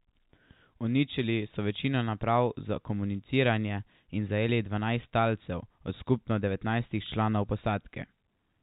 Uničili so večino naprav za komuniciranje in zajeli dvanajst talcev od skupno devetnajstih članov posadke.